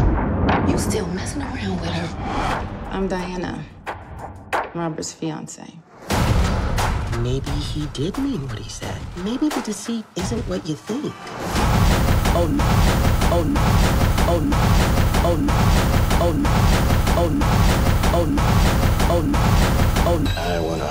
still messing around with her? I'm Diana, Robert's fiance. Maybe he did mean what he said. Maybe the deceit isn't what you think. Oh, I want to